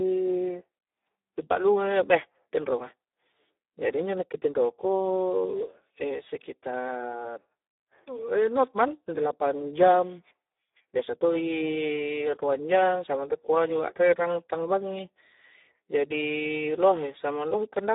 di paklungang a iya beh tinro ma jari injo nakke tinro ku sekitar normal delapa jam biasa to' i ruang jang samang riek ku haju akrerang tangnga bangngi jadi lohe, samang lohe kendala